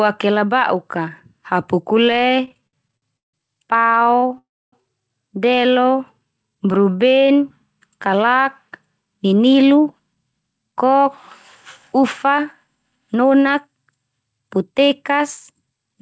boak ia la ba'ukka ka. Hapu kule, pao, delo, buruben, kalak, ninilu, kok, uva, nonak, putekas,